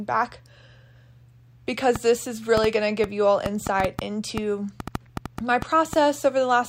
back, because this is really going to give you all insight into my process over the last